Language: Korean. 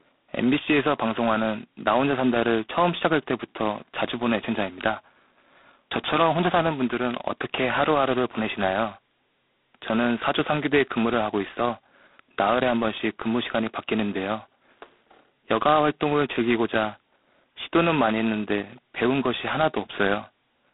MBC에서 방송하는 나 혼자 산다를 처음 시작할 때부터 자주 보는 애청자입니다. 저처럼 혼자 사는 분들은 어떻게 하루하루를 보내시나요? 저는 사조 상규대에 근무를 하고 있어 나흘에 한 번씩 근무 시간이 바뀌는데요. 여가 활동을 즐기고자 시도는 많이 했는데 배운 것이 하나도 없어요.